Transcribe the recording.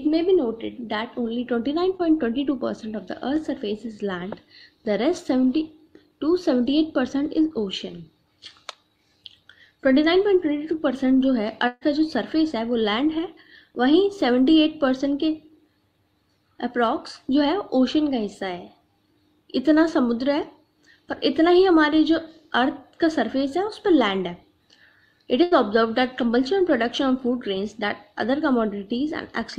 may be noted that only twenty nine point twenty two percent of the earth surface is land the rest seventy two seventy eight percent is ocean twenty nine point twenty two percent जो है अर्थ का जो surface है वो land है वहीं seventy eight percent के approx जो है ओशन का हिस्सा है इतना समुद्र है पर इतना ही हमारे जो अर्थ का सरफेस है उस पर लैंड है it is observe that compulsion production of food grains that other commodities and